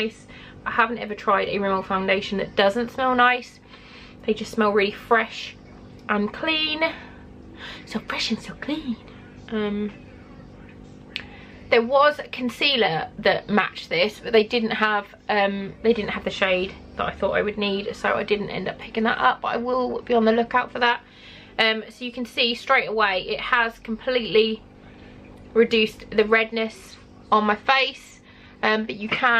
nice. I haven't ever tried a Rimmel foundation that doesn't smell nice. They just smell really fresh and clean. So fresh and so clean. Um, there was concealer that matched this but they didn't have um, they didn't have the shade that i thought i would need so i didn't end up picking that up but i will be on the lookout for that um, so you can see straight away it has completely reduced the redness on my face um, but you can